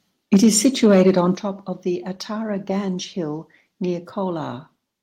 It is situated on top of the Antara Gange hill near Kolar.